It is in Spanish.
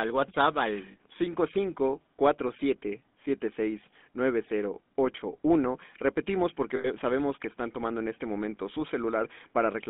al WhatsApp al 5547769081. Repetimos porque sabemos que están tomando en este momento su celular para